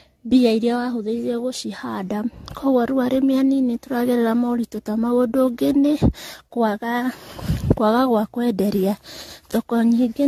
mbia iria wahũthĩrire gũcihanda, koguo rĩu arĩmi anini nĩtũragerera maũritũ ta mau. Ũndũ ũngĩ nĩkwaga gwakwenderia, thoko nyingĩ